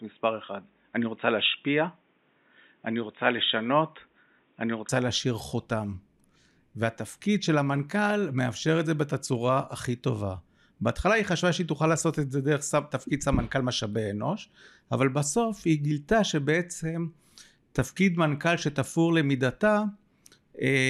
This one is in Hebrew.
מספר אחד. אני רוצה להשפיע, אני רוצה לשנות, אני רוצה להשאיר חותם. והתפקיד של המנכ"ל מאפשר את זה בתצורה הכי טובה. בהתחלה היא חשבה שהיא תוכל לעשות את זה דרך סב, תפקיד סמנכ"ל משאבי אנוש, אבל בסוף היא גילתה שבעצם תפקיד מנכ"ל שתפור למידתה,